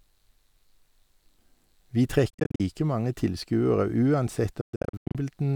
Vi trekker like mange tilskuere uansett om det er Wimbledon